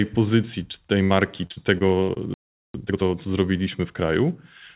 pozycji, czy tej marki, czy tego, tego co, co zrobiliśmy w kraju,